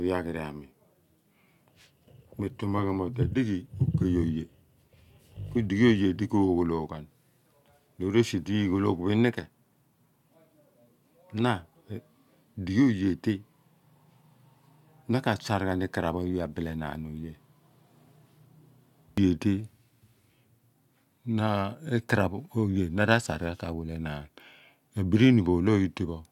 ogaghiri ami miratomaghan mo odi adighi agey oye odi ku di ghi oye di koo gho looghan loor esi di ligho loogh idighe. na dighi oye di na ka saar ghan ikaaraph oye abilenaan ghan. edighidi ikaraph oye na̱ ra̱ saa̱r ghan ka while naan abrini pho oloogh idipho